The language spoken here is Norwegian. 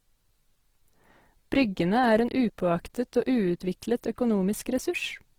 Bryggene er en upåaktet og uutviklet økonomisk ressurs.